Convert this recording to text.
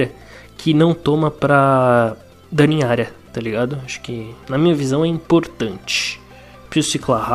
que não toma pra dano em área, tá ligado? Acho que, na minha visão, é importante. Preciso ciclar